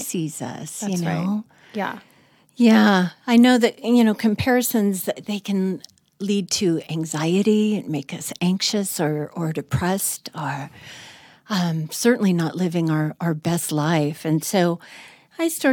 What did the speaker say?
sees us. That's you know, yeah. Yeah. I know that, you know, comparisons, they can lead to anxiety and make us anxious or, or depressed or um, certainly not living our, our best life. And so I